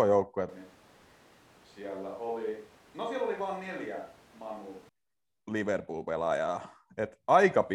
joukkueet, niin siellä oli, no siellä oli vain neljä Manu Liverpool-pelaajaa. Et aika